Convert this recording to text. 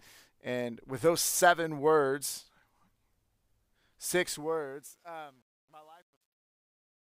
And with those seven words, six words, um, my life was changed.